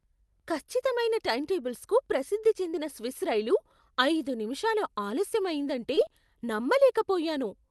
ఖచ్చితమైన టైంటేబుల్స్కు ప్రసిద్ధి చెందిన స్విస్ రైలు ఐదు నిమిషాలు ఆలస్యం అయిందంటే నమ్మలేకపోయాను.